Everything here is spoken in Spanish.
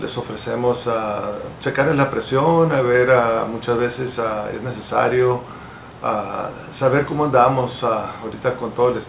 les ofrecemos a checar checar la presión, a ver a muchas veces es necesario saber cómo andamos ahorita con todo el